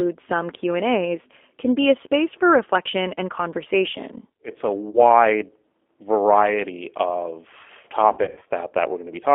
some Q&As, can be a space for reflection and conversation. It's a wide variety of topics that, that we're going to be talking